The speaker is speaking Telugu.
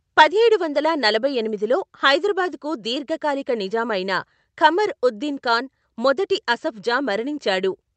పదిహేడు వందల నలభై ఎనిమిదిలో, హైదరాబాదుకు దీర్ఘకాల నిజాం అయిన ఖమర్ ఉద్ దిన్ ఖాన్, మొదటి అసఫ్ జా మరణించాడు.